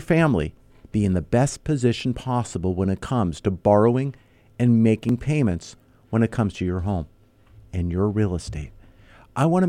family be in the best position possible when it comes to borrowing and making payments when it comes to your home and your real estate. I want to